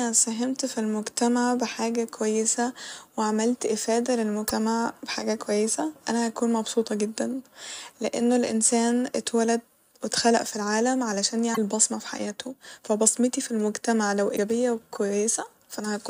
ساهمت ف المجتمع بحاجة كويسة وعملت افادة للمجتمع بحاجة كويسة أنا هكون مبسوطة جدا لإنه الانسان اتولد واتخلق ف العالم علشان يعمل بصمة ف حياته فبصمتي ف المجتمع لو ايجابية وكويسة ف أنا هكون